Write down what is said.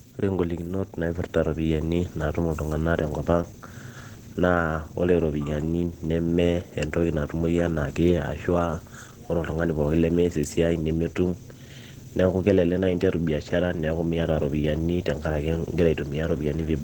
ore ingolikinot naipirrta iropiyiani naatum iltung'anak tenkop ang naa ore iropiyiani neme entoki natumoyu enaake ashua ore oltung'ani pookin lemees esiai nemetum neeku kelelek naaji interu biashara neeku miata iropiyiani tenkarake ingira aitumia